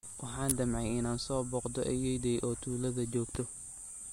Waxaan damcay inaan soo booqdo ayeeyday oo tuulada joogta.